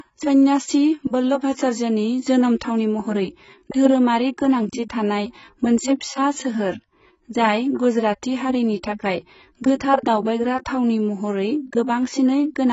सन्यासि वल्लभाचार्यनि जोनोम थावनि महरै धोरोमारि गोनांथि थानाय मोनसे फिसा सोहोर, जाय गुजराती हारिनि थाखाय गोथार दावबायग्रा थावनि महरै गोबांसिनै